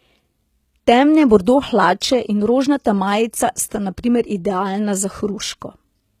Temne bordo hlače in rožnata majica sta na primer idealna za hruško.